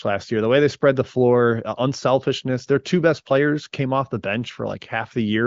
last year. The way they spread the floor, uh, unselfishness. Their two best players came off the bench for like half the year